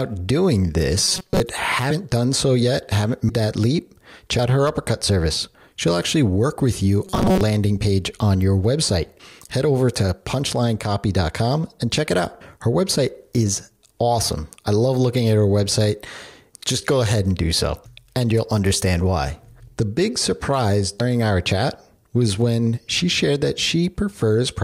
doing this, but haven't done so yet, haven't made that leap, check out her uppercut service. She'll actually work with you on a landing page on your website. Head over to punchlinecopy.com and check it out. Her website is awesome. I love looking at her website. Just go ahead and do so, and you'll understand why. The big surprise during our chat was when she shared that she prefers